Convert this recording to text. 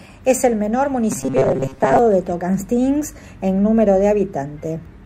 Es el menor municipio del estado del Tocantins en número de habitantes.